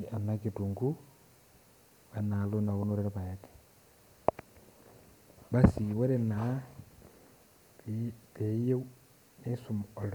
ena kitunkuu, wenaalo naunore irpaek. Basi ore naa peyieu nisum